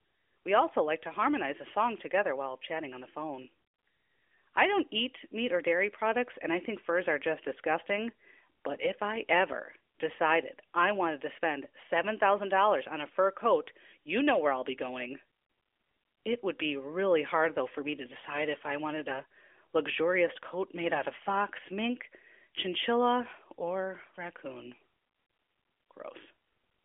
We also like to harmonize a song together while chatting on the phone. I don't eat meat or dairy products, and I think furs are just disgusting, but if I ever decided I wanted to spend $7,000 on a fur coat, you know where I'll be going. It would be really hard, though, for me to decide if I wanted a luxurious coat made out of fox, mink, chinchilla, or raccoon. Gross.